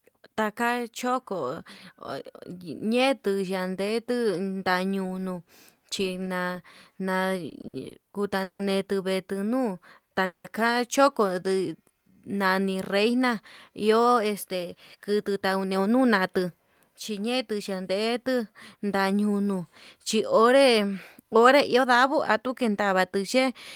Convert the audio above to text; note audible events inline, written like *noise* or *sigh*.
Taka choko ñetuu ndandetu, ndañunu china'a na'a kutavetu netuu nuu taka choko ndi nani reyna, iho este *hesitation* kiutu natuu nunatu chinetu yandetu ndañunu chí noré, onréna iho ndavuu nadute ndavatuu ye'e